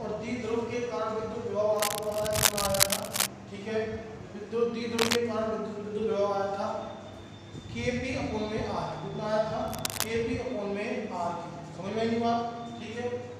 और दी ध्रुव के कारण विद्युत विभव आपको पता है कितना आया था ठीक है विद्युत दी ध्रुव के कारण विद्युत विभव आया था के पी अपन में आया कितना आया था के पी अपॉन में आर की समझ में नहीं बात ठीक है